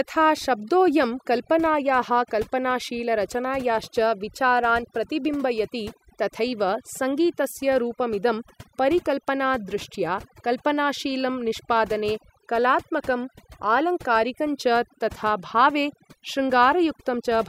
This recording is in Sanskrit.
यथा शब्दोयं कल्पनायाः कल्पनाशीलरचनायाश्च विचारान् प्रतिबिम्बयति, तथैव सङ्गीतस्य रूपमिदं परिकल्पनादृष्ट्या कल्पनाशीलं, निष्पादने कलात्मकम् आलङ्कारिकञ्च, तथा भावे शृङ्गारयुक्तं च